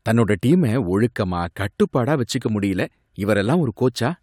தன்னோட டீம ஒழுக்கமா, கட்டுப்பாடா வச்சுக்க முடியலை, இவரெல்லாம் ஒரு கோச்சா!